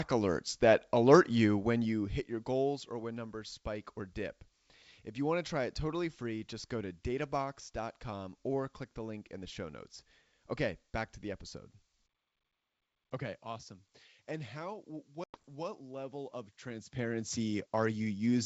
alerts that alert you when you hit your goals or when numbers spike or dip. If you want to try it totally free, just go to databox.com or click the link in the show notes. Okay, back to the episode. Okay, awesome. And how what what level of transparency are you using